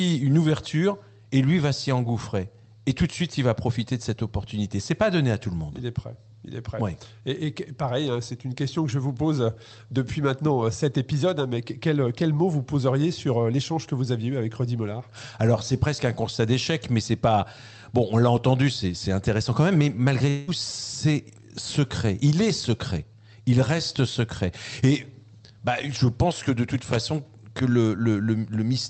une ouverture, et lui va s'y engouffrer. Et tout de suite, il va profiter de cette opportunité. C'est pas donné à tout le monde. Il est prêt. Il est prêt. Et, pareil, euh, c'est une question que je vous pose euh, depuis maintenant euh, cet épisode, hein, mais quel, quel, mot vous poseriez sur l'échange que vous aviez eu avec Rudy Mollard Alors, c'est presque un constat d'échec, mais c'est pas. Bon, on l'a entendu, c'est intéressant quand même, mais malgré c'est secret. Il est secret. Il reste secret. Et bah, je pense que de toute façon, que le, le, le,